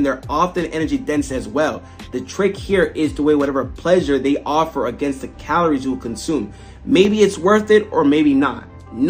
they're often energy dense as well. The trick here is to weigh whatever pleasure they offer against the calories you consume. Maybe it's worth it or maybe not.